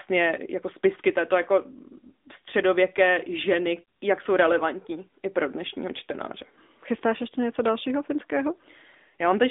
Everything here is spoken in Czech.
vlastně jako spisky této jako středověké ženy, jak jsou relevantní i pro dnešního čtenáře. Chystáš ještě něco dalšího finského? Já mám teď